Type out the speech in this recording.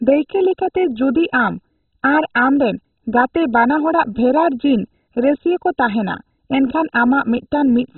ᱫᱟᱹᱭᱠᱟᱹ ᱞᱮᱠᱟᱛᱮ, ᱡᱚᱫᱤ ᱟᱢ ᱟᱨ ᱟᱢ ᱨᱮᱱ ᱜᱟᱛᱮ ᱵᱟᱱᱟᱦᱚᱲᱟᱜ ᱵᱷᱮᱨᱟᱨ ᱡᱤᱱ ᱨᱟᱹᱥᱤᱭᱟᱹ ᱠᱚ ᱛᱟᱦᱮᱸᱱᱟ, ᱮᱱᱠᱷᱟᱱ ᱟᱢᱟᱜ ᱢᱮᱫᱴᱟᱝ